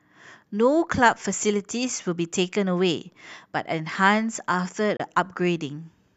no club facilities will be taken away but enhanced after the upgrading